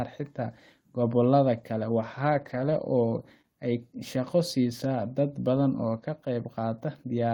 xita gobolada kale waxa kale aay shaqo sisa balan oo kaqebqata